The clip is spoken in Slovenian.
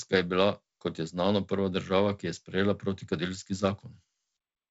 Irska je bila, kot je znano, prva država, ki je sprejela protikadilski zakon.